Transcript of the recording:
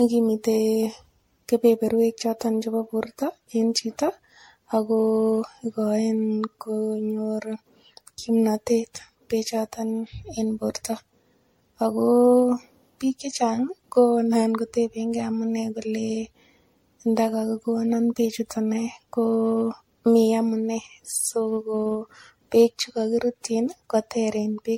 ikimiti kepeperwek choton chebo borto en chito ako ikoen konyor kimnotet bechoton en borto ako biik chechang' konan kotebenkei amune kole ndakakikonon bee chuton ae ko mi amune siko beek chekakirutchin koter en beek